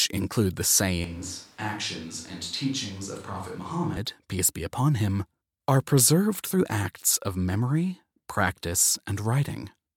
include the sayings, actions, and teachings of Prophet Muhammad, peace be upon him, are preserved through acts of memory, practice, and writing.